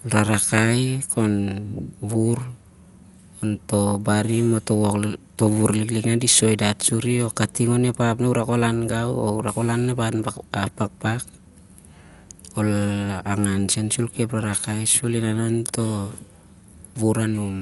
rarakai khon wuvur lon toh barim o toh wuvur liklik na di soi dat suri. Ol angan sen sur ol wuvur toh wuvur anum